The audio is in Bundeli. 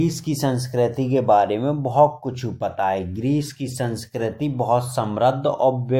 ग्रीस की संस्कृती के बारे में बहुत कुछ पता है। ग्रीस की संस्कृती बहुत समृद्ध और